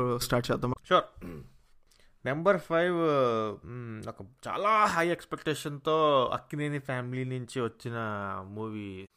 start చేద్దామా sure number five ఒక చాలా హై ఎక్స్పెక్టేషన్తో అక్కినేని ఫ్యామిలీ నుంచి వచ్చిన మూవీ